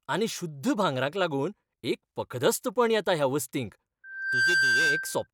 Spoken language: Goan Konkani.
आनी शुद्ध भांगराक लागून एक पखदस्तपण येता ह्या वस्तींक. तुजे धुवेक सोबतले